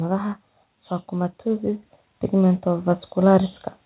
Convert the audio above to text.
calaamadaha phacomatosis pigmentovasculariska?